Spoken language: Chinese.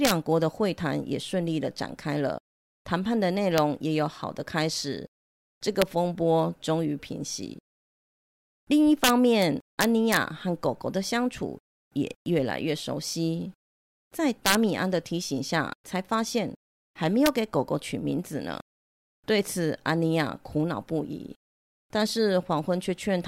两国的会谈也顺利的展开了，谈判的内容也有好的开始。这个风波终于平息。另一方面，安妮亚和狗狗的相处也越来越熟悉。在达米安的提醒下，才发现还没有给狗狗取名字呢。对此，安妮亚苦恼不已。但是黄昏却劝